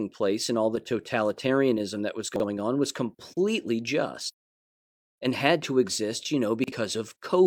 place and all the totalitarianism that was going on was completely just and had to exist, you know, because of